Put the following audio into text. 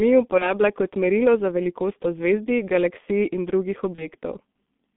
uporablja kot merilo za velikost ozvezdij, galaksij in drugih objektov.